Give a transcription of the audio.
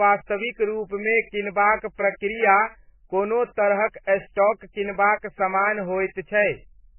वास्तविक रूपमे किनबाक प्रक्रिया कोनो तरहक स्टॉक किनबाक समान होइत छै।